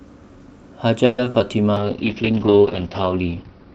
Hajjah Fatimah Evelyn Goh and Tao Li